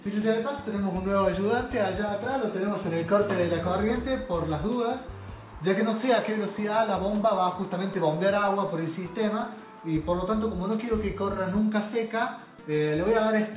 Dicho sea de tenemos un nuevo ayudante allá atrás, lo tenemos en el corte de la corriente por las dudas, ya que no sé a qué velocidad la bomba va justamente a bombear agua por el sistema y por lo tanto como no quiero que corra nunca seca, eh, le voy a dar